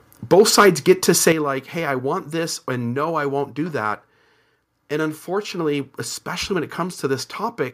both sides get to say like hey I want this and no I won't do that and unfortunately, especially when it comes to this topic,